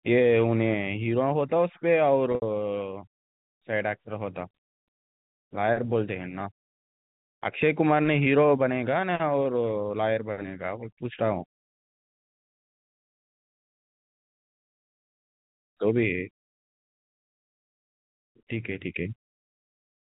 ये उन्हें हीरो होता उस पे और साइड एक्टर होता लायर बोलते हैं ना अक्षय कुमार ने हीरो बनेगा ना और लॉयर बनेगा वो पूछ रहा हूँ तो भी ठीक है ठीक है